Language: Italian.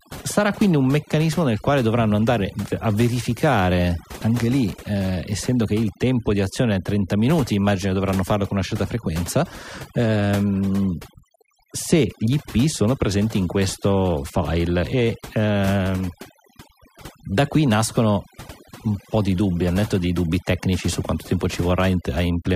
sarà quindi un meccanismo nel quale dovranno andare a verificare anche lì, eh, essendo che il tempo di azione è 30 minuti, immagino dovranno farlo con una certa frequenza, ehm, se gli IP sono presenti in questo file e eh, da qui nascono un po' di dubbi, al netto di dubbi tecnici su quanto tempo ci vorrà in- a